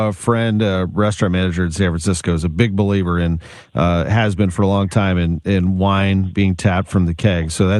a friend, a restaurant manager in San Francisco, is a big believer in, uh, has been for a long time in, in wine being tapped from the keg. So